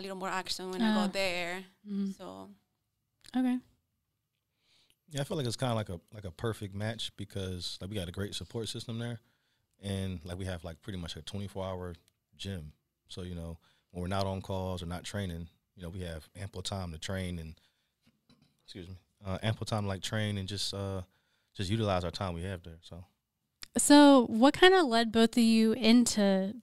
a little more action when I go ah. there. Mm-hmm. So, okay. Yeah, I feel like it's kind of like a like a perfect match because like we got a great support system there, and like we have like pretty much a twenty four hour gym. So you know, when we're not on calls or not training, you know, we have ample time to train and excuse me, uh, ample time to, like train and just uh, just utilize our time we have there. So. So, what kind of led both of you into